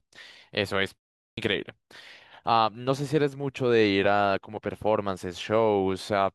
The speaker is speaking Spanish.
eso es increíble. Ah, no sé si eres mucho de ir a como performances, shows, a